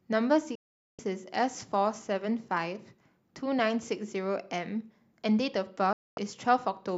number sequence is S four seven five two nine six zero M and date of birth is twelfth October